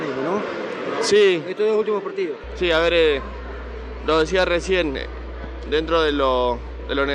mismo, ¿no? Sí. Estos dos últimos partidos. Sí, a ver, eh, lo decía recién, eh, dentro de los de lo